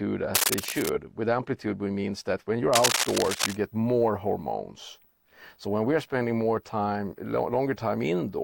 as they should. With amplitude, we means that when you're outdoors, you get more hormones. So when we are spending more time, longer time indoors,